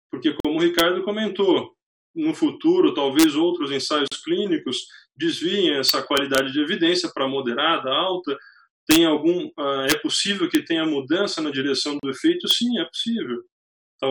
Porque, como o Ricardo comentou, no futuro, talvez outros ensaios clínicos desviem essa qualidade de evidência para moderada, alta, tem algum ah, é possível que tenha mudança na direção do efeito? Sim, é possível.